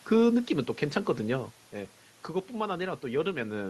그 느낌은 또 괜찮거든요. 예, 그것뿐만 아니라 또 여름에는,